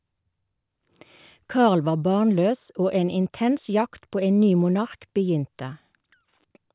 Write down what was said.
Karl var barnløs, og en intens jakt på en ny monark begynte.